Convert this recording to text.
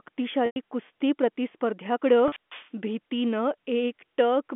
शक्तिशाली कुस्ती प्रतिस्पर्ध्याकडं भीतीनं एकटक